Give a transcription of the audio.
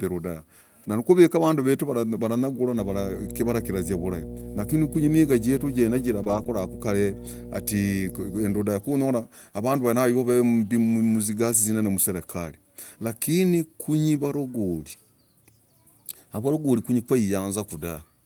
dahv nakuvikah vanduu wetu waranyagulah nawanduu nakivarah ilazia vurahi lakini kwiri miigaa jetuu jiraah vakoku kar hatiii kinduu dahv ninyolah vanduu veneavoo kuwav mgasii yaserekarii lakini kunyii varagoli varagoli kunyii kwaiyazah kuuu dahv